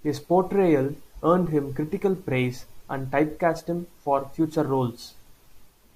His portrayal earned him critical praise and typecast him for future roles.